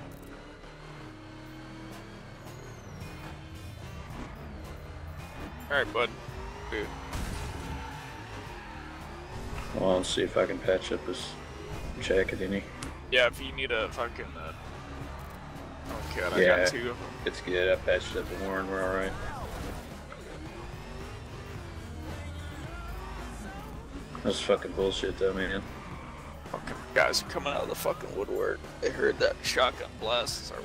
All right, bud boot. Well, I'll see if I can patch up this jacket any. Yeah, if you need a fucking. Uh... Oh god, yeah, I got two of them. It's good. I patched up the horn. We're all right. That's fucking bullshit, though, man. Fucking guys are coming out of the fucking woodwork. They heard that shotgun blast and start